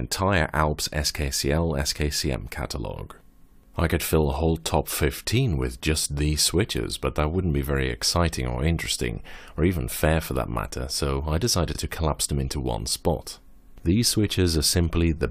entire Alps SKCL SKCM catalogue. I could fill a whole top 15 with just these switches, but that wouldn't be very exciting or interesting, or even fair for that matter, so I decided to collapse them into one spot. These switches are simply the